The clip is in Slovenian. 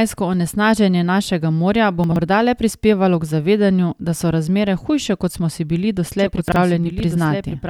onesnaženje našega morja bo morda le prispevalo k zavedanju, da so razmere hujše, kot smo si bili doslej pripravljeni priznati.